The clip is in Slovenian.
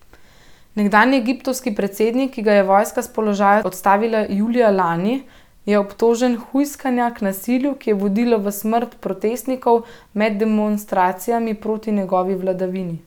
Nekdanji egiptovski predsednik, ki ga je vojska s položaja odstavila julija lani, je obtožen hujskanja k nasilju, ki je vodilo v smrt protestnikov med demonstracijami proti njegovi vladavini.